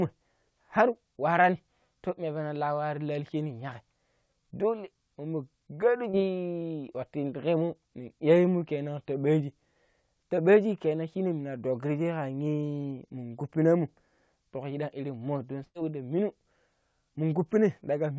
har warani to mapenan waranin chiko yagai dole mamu kaduji watun indikemu nin iyayemun kenan ta ɗaaji ta ɓaaji kenan shine nla dogari kaje kanyii kupnaamun toyin gida mun don saboda minu mukuppinaa daga